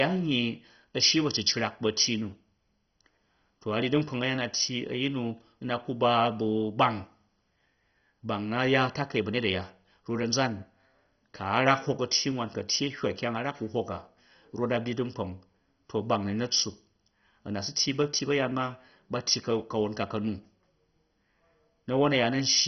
anye a̱ shyi ba̱aworak ba̱ a̱tygi ba̱ attyi nu, to a̱ ryyi du̱nkpong a̱ya na tyi a̱yin nu a̱ na ku ba ba bang, bang na ya takai ba̱ nyet a̱ya rot a̱nzan, ku a rak hok a̱tyi ku a̱tyyi a hywa kyang a rak ku hwoka a̱ byyi dunkpong to bang nu na tssup a̱ na su tyyi ba̱tyyi ba̱yaan ma tyyi ka̱wo ka ka̱nu, na̱won na̱yaan a̱n shyi